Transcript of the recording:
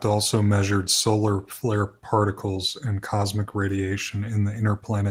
also measured solar flare particles, and cosmic radiation in the interplanetary